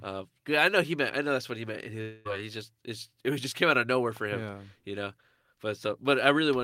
Uh, I know he meant. I know that's what he meant in his way. He just it's, it just came out of nowhere for him. Yeah. You know. But so, but I really wanted